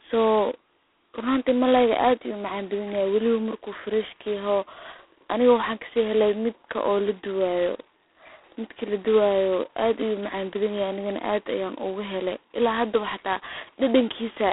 So run ahanti malayga ad ayuu u macan bathanyahay waliba marku fresh yahao , aniga waxan kasihele midka oo laduwayo, midka laduwayo ad ayu macan bathan yahay aniga ad an ayan ugahele, ila hadaba xita dadankisa